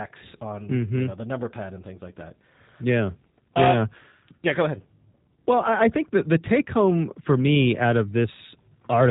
X on mm-hmm. you know the number pad and things like that. Yeah, um, yeah, um, yeah. Go ahead. Well, I think that the take home for me out of this